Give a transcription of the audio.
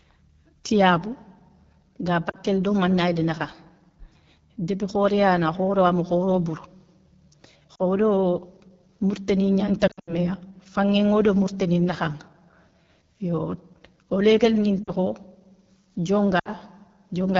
tiyabou, ga bakéli do manayéli nakha, débé khoré yani a khoro ami khoro bourou, khodo mourténi gna ntaŋa méya, fanŋé nŋo do mourténi nakhaŋa yo. O légalini ntokho, dionga. dionga